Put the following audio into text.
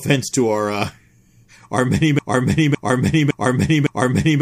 offense to our uh, our many, many yes.